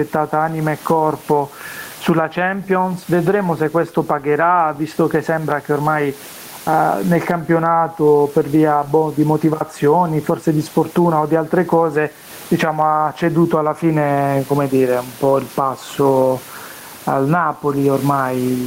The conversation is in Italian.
gettata anima e corpo sulla Champions. Vedremo se questo pagherà, visto che sembra che ormai eh, nel campionato, per via boh, di motivazioni, forse di sfortuna o di altre cose, diciamo, ha ceduto alla fine, come dire, un po' il passo al Napoli ormai.